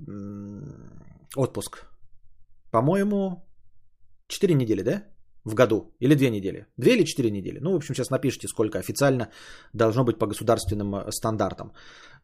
отпуск? По-моему, 4 недели, да? в году или две недели. Две или четыре недели. Ну, в общем, сейчас напишите, сколько официально должно быть по государственным э, стандартам.